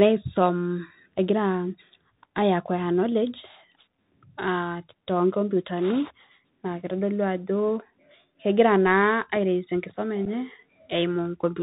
aisum egira mmh aiacquire knowledge toonkompyutani na kitodolu ajo kegira naa airaise enkisuma enye eimu